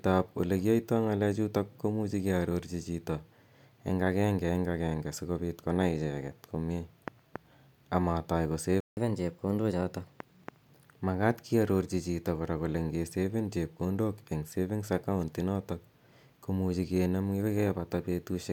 olegiyoito ngalechutok komuchi kearorchi chito en agengeagenge sigopit konai icheget komie amatoi kosefen chepkondochoto. Magat iarochi chito kora, kole ngesefen chepkondok eng savings account inoto, kemuche kinem yegapata betusiek